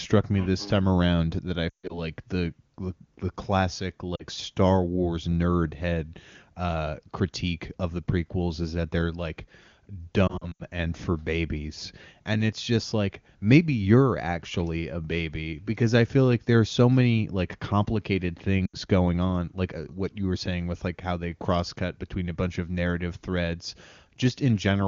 struck me this time around that I feel like the the, the classic like Star Wars nerd head uh, critique of the prequels is that they're like dumb and for babies. And it's just like maybe you're actually a baby because I feel like there are so many like complicated things going on, like uh, what you were saying with like how they cross cut between a bunch of narrative threads, just in general,